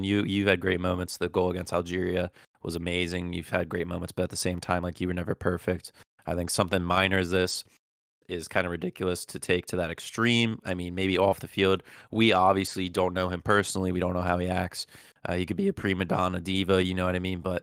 you you've had great moments. The goal against Algeria was amazing. You've had great moments, but at the same time, like you were never perfect. I think something minor is this is kind of ridiculous to take to that extreme. I mean, maybe off the field, we obviously don't know him personally. We don't know how he acts. Uh, he could be a prima donna diva, you know what I mean? But